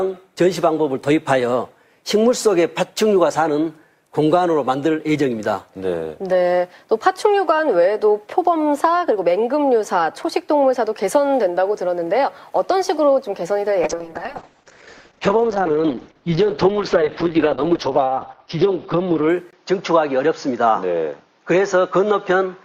전시 방법을 도입하여 식물 속에 파충류가 사는 공간으로 만들 예정입니다. 네. 네. 또 파충류관 외에도 표범사 그리고 맹금류사, 초식동물사도 개선된다고 들었는데요. 어떤 식으로 좀 개선이 될 예정인가요? 표범사는 이전 동물사의 부지가 너무 좁아 기존 건물을 증축하기 어렵습니다. 네. 그래서 건너편